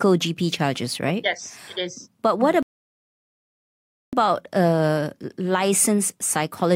GP charges, right? Yes, it is. But what about a licensed psychologist